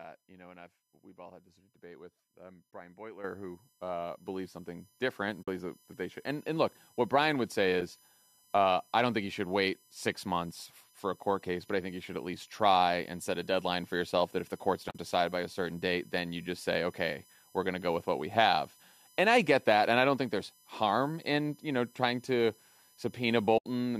that. You know, and I've we've all had this debate with um, Brian Beutler, who uh, believes something different, believes that, that, they should. And and look, what Brian would say is, uh, I don't think you should wait six months for a court case, but I think you should at least try and set a deadline for yourself that if the courts don't decide by a certain date, then you just say, okay, we're going to go with what we have. And I get that, and I don't think there's harm in you know trying to subpoena Bolton.